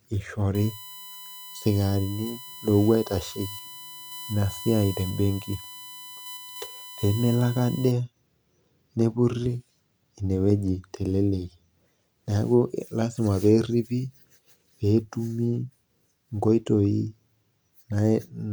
eishori sikarini loopuo aitasheki ina siai tembenki peemelo ake ade nepuri ineweji teleleki. neeku lasima pee eripi pee